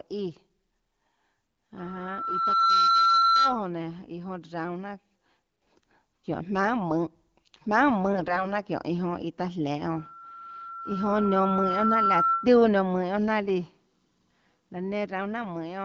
íã jan jánâ iã taã çønå çiónhå siâ toà jonã nénå iå jonã raunå jnanà çiónhå jmaønã guiohà mønhå jmaønã guiohà mønhå raunå jnanà çiónhå iã jonã iã taã jlenhå jonã iã jonã nionå mønhå guionâ jnanà laå tiuã nionå mønhå guionâ jnanàlíã laã nenã raunå jnanà mønhå guionâ laã zoúnâ jnanà raunê mønhå lahê lùã tùhå